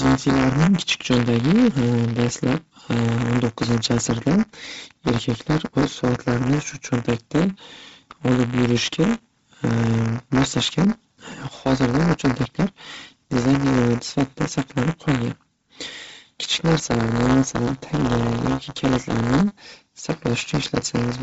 Jinsilarning kichik cho'tagi dastlab o'n to'qqizinchi asrda erkaklar o'z soatlarini shu cho'ntakda olib yurishga moslashgan. Xozirda bu cho'ntaklar dizayn elementi sifatida saqlanib qolgan kichik narsalarni masalan, tanga yoki kalitlarni saqlash uchun ishlatsangiz